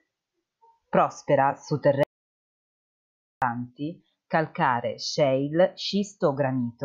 Prospera su terreni sovrastanti calcare, shale, scisto o granito,